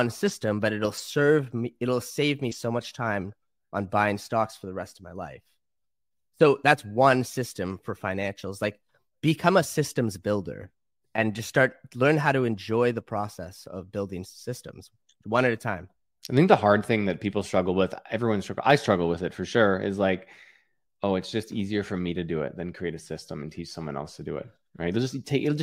system but it'll serve me it'll save me so much time on buying stocks for the rest of my life so that's one system for financials like become a systems builder and just start learn how to enjoy the process of building systems one at a time. I think the hard thing that people struggle with, everyone struggle, I struggle with it for sure, is like, oh, it's just easier for me to do it than create a system and teach someone else to do it. Right? It'll just take it'll just